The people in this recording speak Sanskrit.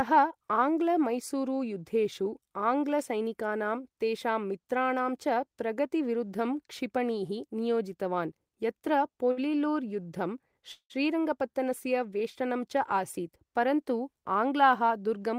आङ्ग्ल मैसूरु युद्धेषु आङ्ग्ल सैनिकानाम्, तेषां मित्राणां च प्रगति विरुद्धं क्षिपणीः नियोजितवान्, यत्र पोलिलुर् युद्धं, श्रीरङ्गपत्तनस्य वेष्टनं च आसीत्, परन्तु आङ्ग्लाः दुर्गं